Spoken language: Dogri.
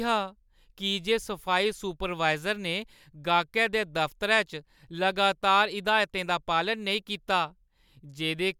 हा की जे सफाई सुपरवाइज़र ने गाह्‌कै दे दफतरै च लगातार हिदायतें दा पालन नेईं कीता जेह्दे